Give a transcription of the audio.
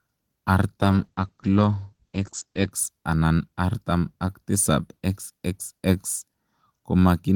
Artam ak loo, XX anan artam ak tisap, XXX komakinamee